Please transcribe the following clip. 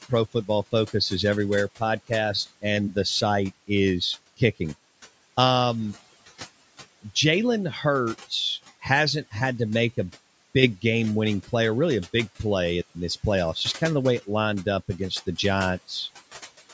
Pro Football Focus is everywhere. Podcast and the site is kicking. Um, Jalen Hurts hasn't had to make a big game winning play or really a big play in this playoffs, just kind of the way it lined up against the Giants